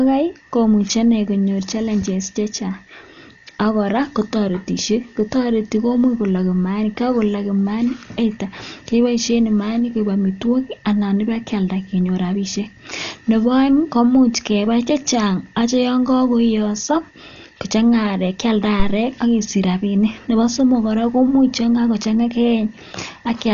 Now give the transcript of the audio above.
ingogai komuche iney konyor challenges che chang. Ago kora kotoretishe, kotoreti komuch kolog imaanik, ye kagolok imainik ii, either keboishen imaainik koig amitwogik ii anan kibakealdakenyor rabishek. Nebo oeng ii komuch kebai che chang asikityo yon kogoiyoso kochang'a arek kyalda arek ok isich rabinik. Nebo somok kora komuch yon kagochan'ga keyeny ak